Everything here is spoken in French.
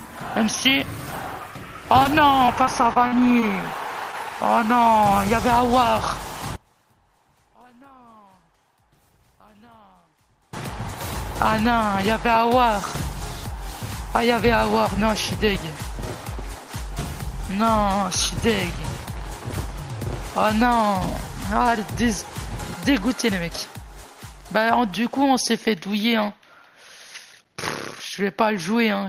MC. Oh non, pas vanille Oh non, il y avait Awar. Oh non. Oh non. Ah non, il y avait à voir. Ah, il y avait à voir, Non, je suis deg. Non, je suis deg. Oh non. Ah, dégoûté les mecs. Bah, du coup, on s'est fait douiller. Hein. je vais pas le jouer. Hein.